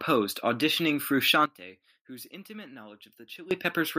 proposed auditioning Frusciante, whose intimate knowledge of the Chili Peppers'